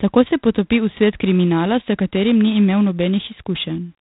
Tako se potopi v svet kriminala, s katerim ni imel nobenih izkušenj.